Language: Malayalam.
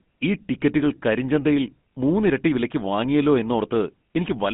ഈ ടിക്കറ്റുകൾ കരിഞ്ചന്തയിൽ മൂന്നിരട്ടി വിലയ്ക്ക് വാങ്ങിയല്ലോ എന്നോർത്ത് എനിക്ക്